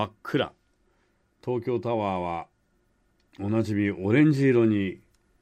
っ暗東京タワーはおなじみオレンジ色に